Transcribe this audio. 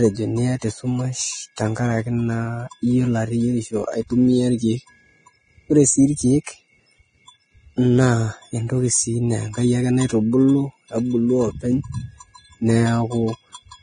matejo tenkaraki naa iyiolo ateyierisho aitumia irkeek ore sii irkeek naa entoki naa Enkai ake nitabirua nebulu oopeny neeku